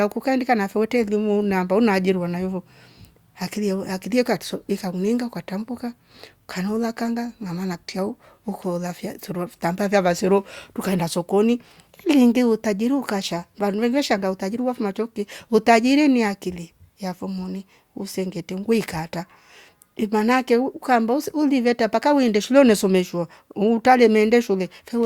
kukandika na fote limunamba unajerewa na ivo hakilio akilio katso ikamninga ukatambuka kanola kanda nanaktiau ukola fya suru vitamba va vyasero tukaenda sokoni liingi utajiri ukasha banwe veshanga utajiri wa vimatoke utajiri ni akili ya fomi usengete ngwei kata, imanake uu ukamba usuuli uveta paka weinde shule ne someshwa umuntale mende shulw